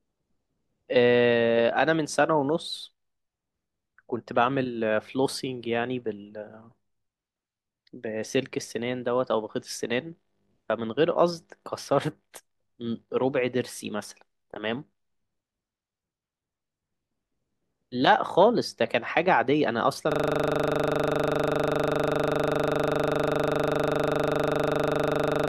آه، انا من سنة ونص كنت بعمل فلوسينج يعني بال... بسلك السنان دوت او بخيط السنان فمن غير قصد كسرت ربع ضرسي مثلا تمام لا خالص ده كان حاجة عادية أنا أصلا